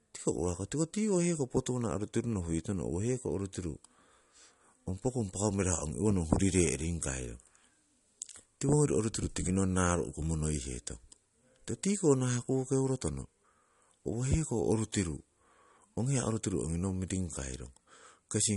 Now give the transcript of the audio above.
Tikoh uwako tiko heko potuwana orutiru ngowoitono, howo heko orituru pokong paau mirahu ongi owo huriree ringkairong. Tiwongori orutiru tiki tiwo naaru'ku monoihetong. Tiko nahah kukeuro turono, owo heko oritiru ongi owo nong ringkairong, kesin